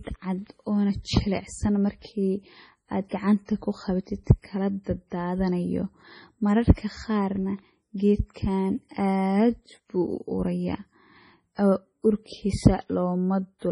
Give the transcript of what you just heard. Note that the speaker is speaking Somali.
cad ona jilicsan marki aad gacanta kugawatit kaladadadanayo, mararka qaar nah, geedkan aad bu uuraya, ee urkisa